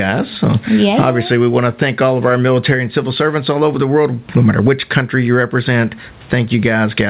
guys. So yeah. Obviously, we want to thank all of our military and civil servants all over the world, no matter which country you represent. Thank you, guys,